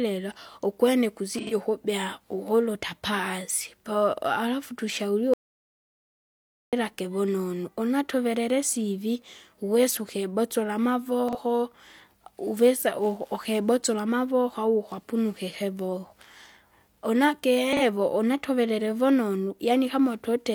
ukwene kuzidi ukubya kuhuruta paasi. Po alafu tushauriwe tutoverelake vunonu, unatoverele sivi uwesa ukibosola amavoko, uvesa u- ukibotsola amavoko au ukapunuke ikivoko. Unakehevo unatoverere vonunu yaani kama utute